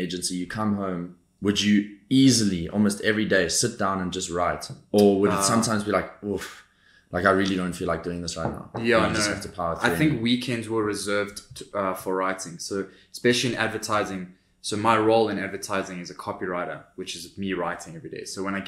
agency, you come home. Would you easily, almost every day, sit down and just write, or would it uh, sometimes be like, oof? like I really don't feel like doing this right now. Yeah, I know. Just have to power through I think weekends were reserved to, uh, for writing. So especially in advertising. So my role in advertising is a copywriter, which is me writing every day. So when I